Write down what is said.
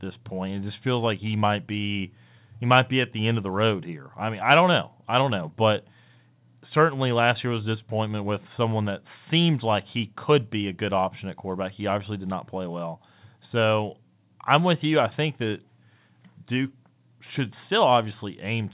this point. It just feels like he might be he might be at the end of the road here. I mean, I don't know. I don't know, but certainly last year was a disappointment with someone that seemed like he could be a good option at quarterback. He obviously did not play well. So, I'm with you. I think that Duke should still obviously aim